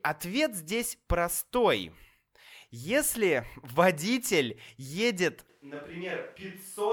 ответ здесь простой. Если водитель едет, например, 500